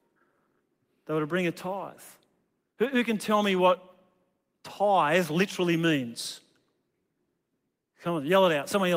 They were to bring a tithe. Who, who can tell me what tithe literally means? Come on, yell it out. Someone yell